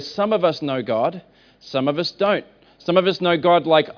some of us know God, some of us don't. Some of us know God like